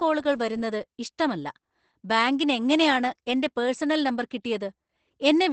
കോളുകൾ വരുന്നത് ഇഷ്ടമല്ല . ബാങ്കിന് എങ്ങനെയാണ് എന്‍റെ പേഴ്സണൽ നമ്പർ കിട്ടിയത്, എന്നെ